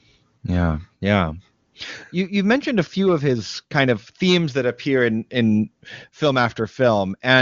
Yeah, yeah. You you've mentioned a few of his kind of themes that appear in in film after film, and